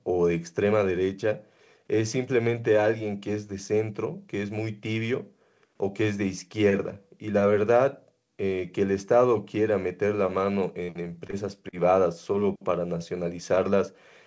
o de extrema derecha es simplemente alguien que es de centro, que es muy tibio o que es de izquierda. Y la verdad, eh, que el Estado quiera meter la mano en empresas privadas solo para nacionalizarlas